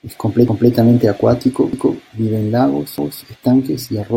Es completamente acuático, vive en lagos, estanques y